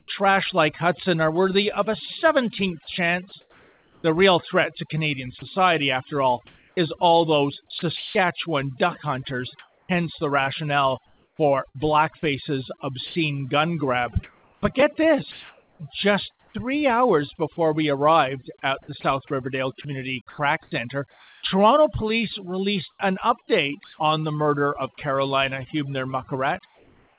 trash like Hudson are worthy of a 17th chance. The real threat to Canadian society, after all, is all those Saskatchewan duck hunters, hence the rationale for blackface's obscene gun grab. But get this just three hours before we arrived at the South Riverdale Community Crack Center, Toronto police released an update on the murder of Carolina Huebner-Makurat.